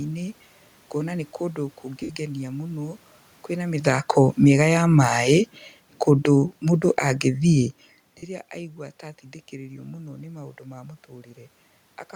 ngona nĩ kũndũ kũngĩngenia mũno, kwĩna mĩthako mĩega ya maaĩ, kũndũ mũndũ angĩthiĩ rĩrĩa aigua ta atindĩkĩrĩrio mũno nĩ maũndũ ma mũtũrĩre,